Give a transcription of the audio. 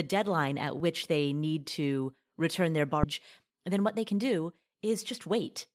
deadline at which they need to return their borrowed brokerage, then what they can do is just wait.